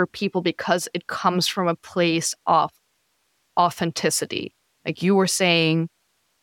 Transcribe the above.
people because it comes from a place of authenticity. Like you were saying,